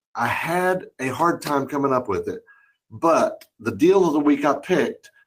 I had a hard time coming up with it, but the deal of the week I picked,